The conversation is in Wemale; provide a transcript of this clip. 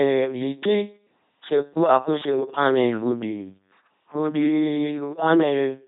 liki sepu akuse hu'ane hudi hudi u'ane le